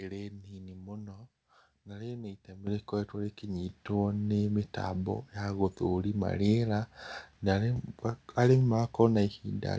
ĩrĩ nini mũno, na rĩrĩ nĩ itemi rĩkoretwo rĩkĩnyitwo nĩ mĩtambo ya gũthũrima rĩera, na arĩmi magakorwo na ihinda